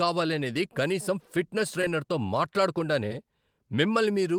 కావాలనేది కనీసం ఫిట్నెస్ ట్రైనర్తో మాట్లాడకుండానే మిమ్మల్ని మీరు